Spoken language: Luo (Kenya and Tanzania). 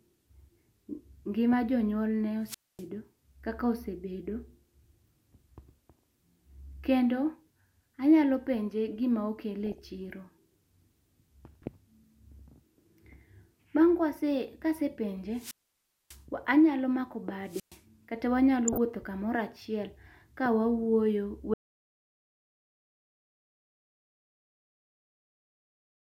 ,ngima jonyuolne osebedo, kaka osebedo kendo anyalo penje gi ma okele e chiro. Bang' ka asepenje anyalo mako bade kaka wanyalo wuotho ka amoro achiel ka wawuotho weche